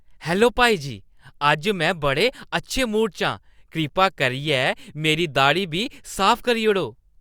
Hello भाई जी। अज्ज में बड़े अच्छे मूड च आं। कृपा करियै मेरी दाड़ी बी साफ करी ओड़ो।